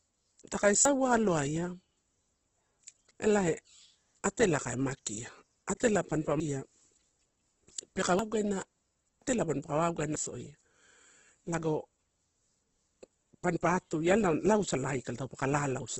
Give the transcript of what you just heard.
taka sasau aloaia elae atela ka makia, atela pampa makia peka wawagana, atela panka wawagana alosoia lago pampa atuia ela na lausala aikala taupe ka lalausaia